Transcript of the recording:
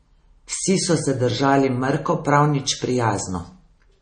Vsi so se držali mrko, prav nič prijazno.